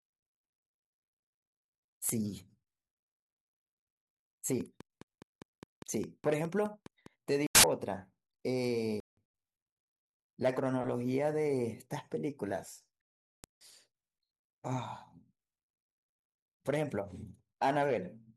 Sí, sí, sí. Por ejemplo, te digo otra. eh, la cronología de estas películas. Ah, por ejemplo, Annabelle.